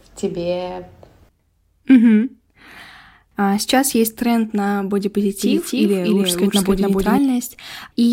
в тебе. Угу. А сейчас есть тренд на бодипозитив, или лучше сказать, на боди нейтральность И я